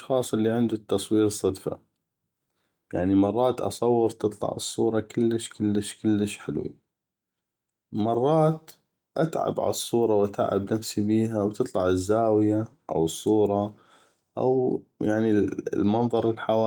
الاشخاص اللي عندي التصوير صدفه يعني مرات اصور وتطلع الصوره كلش كلش حلوي ومرات اتعب عالصوره واتعب نفسي بيها وتطلع الزاويه أو الصوره أو المنظر